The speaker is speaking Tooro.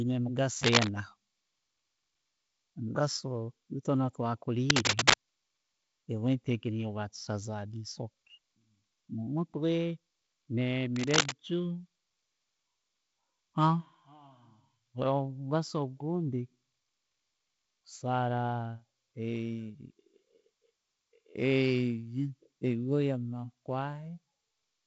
Biyiina emigaaso ena. Eitwe nambiire twakuliire, ewempe egyo niiyo gye batusaazaga eisooke. Omugaaso ogundi kusa kusaara ebyoowa ebyomunkwaha,